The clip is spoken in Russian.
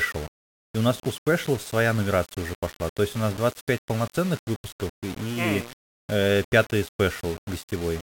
И у нас у спешлов своя нумерация уже пошла. То есть у нас 25 полноценных выпусков и mm. пятый спешл гостевой.